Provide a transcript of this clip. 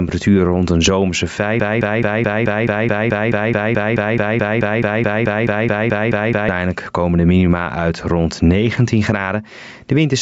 temperatuur rond een zomerse 25 uiteindelijk komen de minima uit rond 19 graden. De wind is